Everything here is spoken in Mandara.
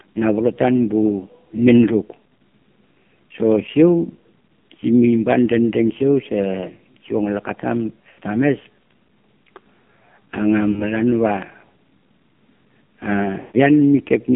na vako tan bu miniruk, so tames anga malan va yang mi kapnitch